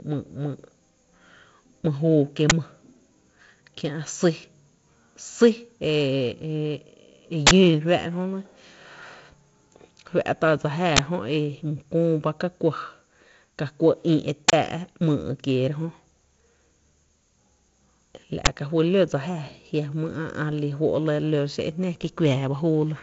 ‘myy’ ‘myy’ juu e mý kiä’ sý. Sý e e llóo re fⱥ’ra jönɇ fⱥ’ tá’ dsa jáaá jö e my küü ba ka kuɇ, ka kuɇ ï e tⱥⱥ’ ‘myy’ kieera jö la’ ka fy ló dsa jáaá jia’ jmýý ä’ re lí fó’ re lóra xé’n jnáá, ki kuⱥⱥ bá júú la.